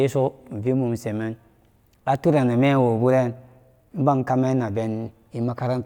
veso invi mum semen aturenen mewoburen iban kamenaben imakarantaran